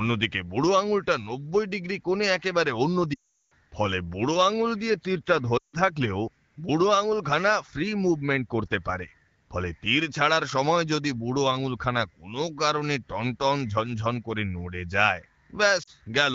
অন্যদিকে বুড়ো আঙুলটা নব্বই ডিগ্রি কোণে একেবারে অন্যদিকে ফলে বুড়ো আঙুল দিয়ে তীরটা ধরে থাকলেও বুড়ো আঙুলখানা ফ্রি মুভমেন্ট করতে পারে ফলে তীর ছাড়ার সময় যদি বুড়ো আঙুলখানা কোনো কারণে টনটন ঝনঝন করে নড়ে যায় ব্যাস গেল